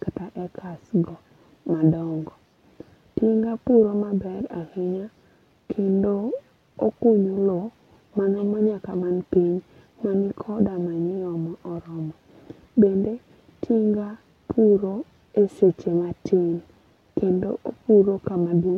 kata acres go madongo. Tinga puro maber ahinya kendo okunyo low manumu nyaka man piny man koda manyiwa ma oromo. Bende tinga puro e seche matin. Kendo opuro kama duong'